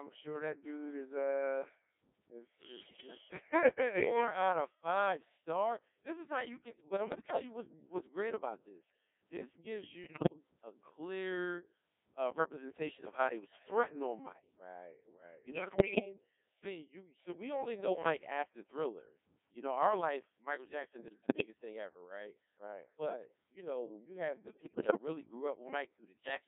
I'm sure that dude is uh is is, is four out of five star. This is how you could but I'm gonna tell you what's what's great about this. This gives you a clear uh representation of how they was fronting on Mike. Right, right. You know what I mean? See, you see, we only know Mike after thriller. You know, our life, Michael Jackson is the biggest thing ever, right? Right. But you know, you have the people that really grew up with Mike through the Jackson